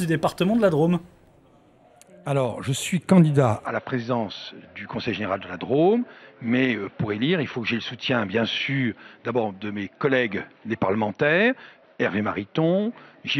du département de la Drôme alors, je suis candidat à la présidence du Conseil général de la Drôme, mais euh, pour élire, il faut que j'ai le soutien, bien sûr, d'abord de mes collègues les parlementaires, Hervé Mariton,